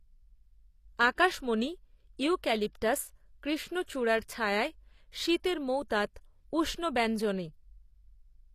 আকাশমণিইউক্যালিপটাসকৃষ্ণচূড়ার ছায়ায়শীতের মৌতাতউষ্ণ ব্যঞ্জনে